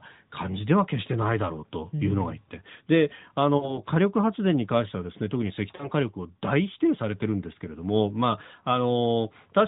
感じでは決してないだろうというのが一点。うん、で、あの、火力発電に関してはですね、特に石炭火力を大否定されてるんですけれども、まあ、あの、確